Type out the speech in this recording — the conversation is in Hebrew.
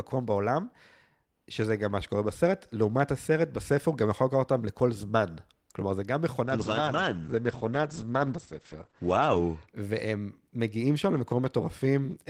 מקום בעולם, שזה גם מה שקורה בסרט. לעומת הסרט, בספר הוא גם יכול לקחת אותם לכל זמן. כלומר, זה גם מכונת זמן, זמן, זה מכונת זמן בספר. וואו. והם מגיעים שם למקומות מטורפים,